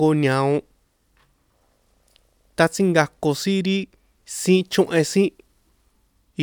ñao tátsínkako sin ri sin chóhen sin